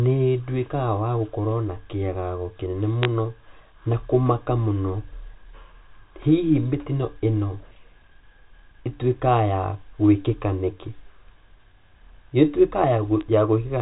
nĩ nduĩkaga wa gũkorwo na kĩagago kĩnene mũno, na kũmaka mũno. Hihi mĩtino ĩno ĩtuĩkaga yagũĩkĩka nĩkĩ? Ĩtuĩkaga yagũĩkĩka